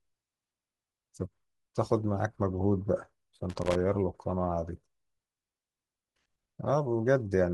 فبتاخد معاك مجهود بقى عشان تغير له القناعة دي اه بجد يعني